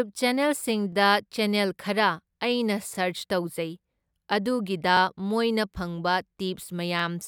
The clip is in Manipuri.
ꯆꯦꯟꯅꯦꯜꯁꯤꯡꯗ ꯆꯦꯟꯅꯦꯜ ꯈꯔ ꯑꯩꯅ ꯁꯔꯁ ꯇꯧꯖꯩ, ꯑꯗꯨꯒꯤꯗ ꯃꯣꯏꯅ ꯐꯪꯕ ꯇꯤꯞꯁ ꯃꯌꯥꯝꯁꯤꯡꯗꯨ